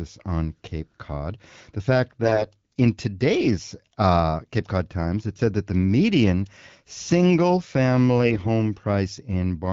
on Cape Cod. The fact that in today's uh, Cape Cod Times, it said that the median single family home price in